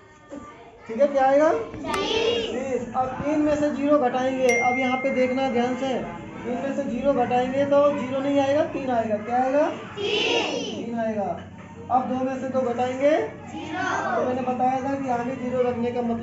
ठीक है क्या आएगा बीस अब तीन में से जीरो घटाएंगे अब यहाँ पे देखना ध्यान से तीन में से जीरो घटाएंगे तो जीरो नहीं आएगा तीन आएगा क्या आएगा तीन आएगा अब दो में से दो घटाएंगे तो मैंने बताया था कि आगे जीरो रखने का